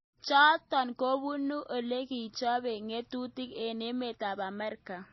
Chotok kobunu olekichope ngatutik eng emet ab Amerika.